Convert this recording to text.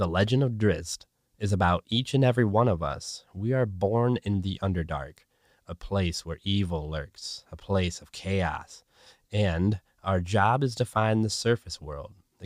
Legend of Drizzt is about each and every one of us. We are born in the Underdark, a place where evil lurks, a place of chaos. And our job is to find the surface world,